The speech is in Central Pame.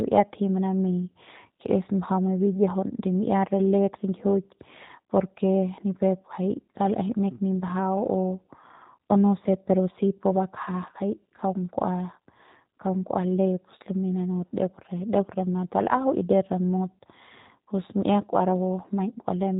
bi'iat jiuk manamei ke es bajau mabiñajaun de mi'ia re let ringjiuk por ke ni pep jai kauk la'eje miak nip bajau o no se pero si pu bakja jai kaung kua kaung kua le pus lumeik nanut deuk re deuk re matal'ajau y deuk re mut pus mi'ia kua rapu maiñ kua lembu